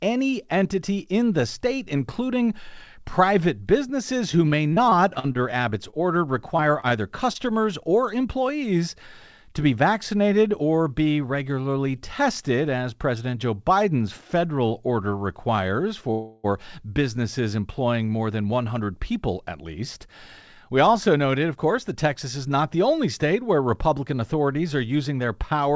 any entity in the state, including private businesses who may not, under Abbott's order, require either customers or employees to be vaccinated or be regularly tested, as President Joe Biden's federal order requires for businesses employing more than 100 people at least. We also noted, of course, that Texas is not the only state where Republican authorities are using their powers